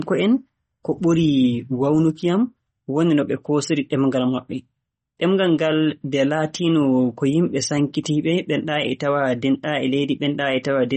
ko ɓuri waawnuki yam woni no ɓe koosiri ɗemngal maɓɓe. Ɗemngal ngal nde laatiino ko yimɓe sankitiiɓe, ɓenɗaa'e e tawee dinɗaa'e leydi ɓenɗaa'e e tawee